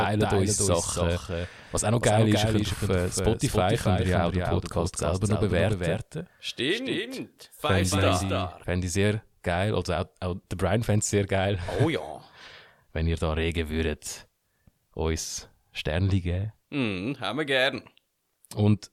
teilt unsere Sachen. Was auch noch geil ist, ihr könnt auf äh, Spotify könnt ihr ja auch den Podcast selber noch bewerten. Stimmt. Five Star. Fände ich sehr geil. Also auch, auch der Brian fände es sehr geil. Oh ja. Wenn ihr da regen würdet, uns Sternli geben. Mm, haben wir gern. Und